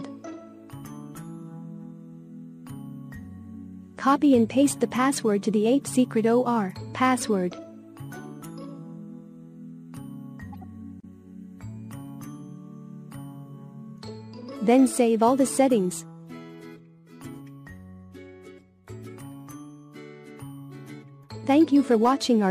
Copy and paste the password to the 8 secret OR password Then save all the settings. Thank you for watching our